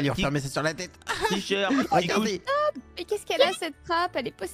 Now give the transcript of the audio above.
lui refermer ça sur la tête. T-shirt. Regardez. Mais qu'est-ce qu'elle a cette trappe Elle est